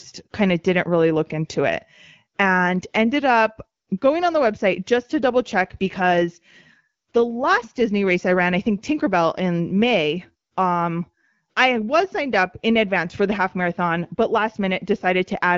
just kind of didn't really look into it and ended up going on the website just to double check because the last Disney race I ran, I think Tinkerbell in May, um, I was signed up in advance for the half marathon, but last minute decided to add